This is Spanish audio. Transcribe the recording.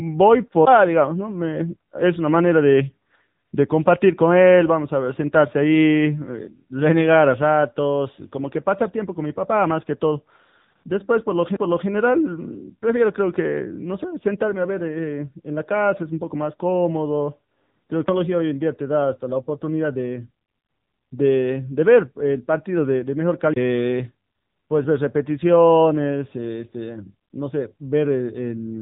voy por, papá, digamos, ¿no? Me- es una manera de, de compartir con él, vamos a ver, sentarse ahí, eh, renegar a ratos, como que pasar tiempo con mi papá más que todo. Después, por lo general, mm, prefiero creo que, no sé, sentarme a ver eh, en la casa, es un poco más cómodo. Creo tecnología hoy en día te da hasta la oportunidad de, de, de ver el partido de, de mejor calidad, porque puedes ver repeticiones, eh, este, no sé, ver el, el,